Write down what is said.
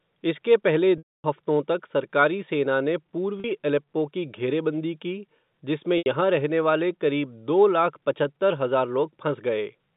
इसके पहले हफ़्तों तक सरकारी सेना ने पूर्वी एलेप्पो की घेरेबंदी की, जिसमें यहाँ रहने वाले क़रीब दो लाख पचहत्तर हज़ार लोग फँस गए.